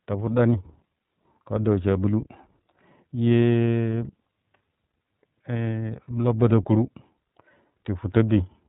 ta fuɗɗani ka doo sabulu yee la bajakuru ti futlo bi.